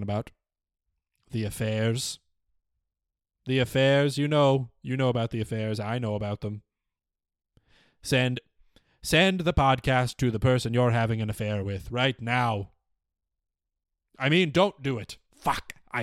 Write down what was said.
about. The affairs. The affairs, you know, you know about the affairs, I know about them. Send send the podcast to the person you're having an affair with right now. I mean, don't do it. Fuck. I